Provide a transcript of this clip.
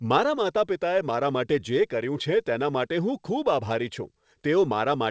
મારા માતા પિતાએ મારા માટે જે કર્યું છે તેના માટે હું ખૂબ આભારી છું. તેઓ મારા